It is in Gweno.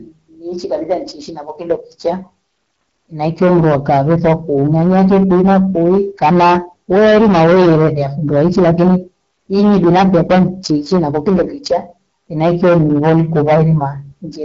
ni- nichi katika nchi shinabhoke kindo kichaa, naikiwa hivyo wakabhoka kumanyati kuhina kuwi kama reli na weile vyasumbua, hichi lakini hivi vinavyo kaa nkichi nchina butige kichaa naikiwa ni mboni kubhai na njile